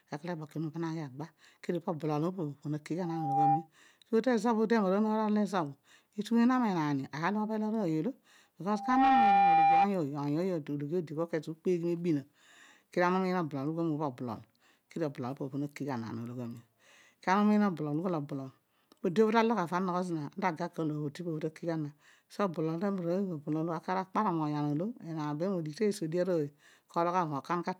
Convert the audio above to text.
leedio per ana ologhomio mo obho odi oblol obho unuma raigh zina ana owghomio mibha ologhi odi, so tezo bho enaarooy obho na rol ezo bho utushunca encan io, orion omaruon olo ko ina oniin io aolagh oong ooug obh ologhi obho od kezo bho ukie ghi ebina, kedio me ana unin oblol оро obho tonuma keedio oblol opo to anume posho navig ana ana ologhom o lea min oblologhol di bho ta logh avo anogho zina, ode pobho to wigh ana abho so, oblol temarooy obho clear akpar moghonyan olo enaun be modigh te esoaia arooy ka alogh avo ka ana ka